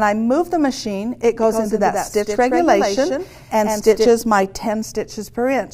I move the machine, it goes into that stitch regulation and stitches my 10 stitches per inch.